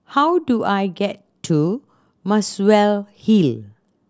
how do I get to Muswell Hill